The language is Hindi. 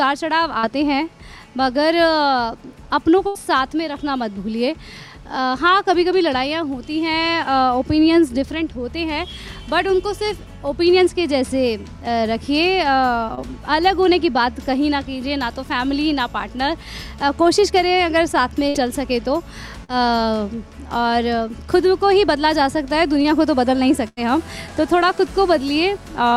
चढ़ाव आते हैं मगर अपनों को साथ में रखना मत भूलिए हाँ कभी कभी लड़ाइयाँ होती हैं ओपिनियंस डिफरेंट होते हैं बट उनको सिर्फ ओपिनियंस के जैसे रखिए अलग होने की बात कहीं ना कीजिए ना तो फैमिली ना पार्टनर कोशिश करें अगर साथ में चल सके तो आ, और खुद को ही बदला जा सकता है दुनिया को तो बदल नहीं सकते हम तो थोड़ा खुद को बदलिए और